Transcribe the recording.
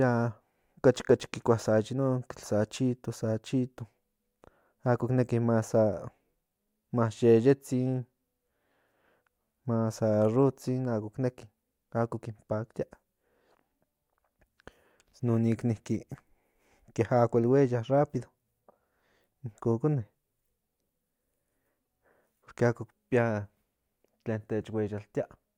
okachi kikua sa yin non sa chito sa chito ako ki neki más sa yeyetzin más sa arrotzin akok neki ako kin paktia inonik niki ke akuel hueya rápido in kokone porque ako ki pía tlen tech hueyaltia